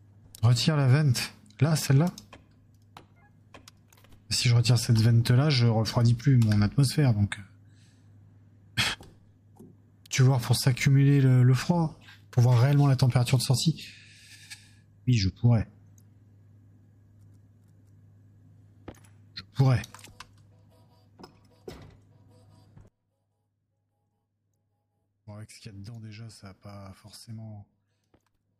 Retire la vente. Là, celle-là Si je retire cette vente-là, je refroidis plus mon atmosphère, donc... Euh, tu vois, pour s'accumuler le, froid, pour voir réellement la température de sortie. Oui, je pourrais. Je pourrais. Bon, avec ce qu'il y a dedans déjà, ça va pas forcément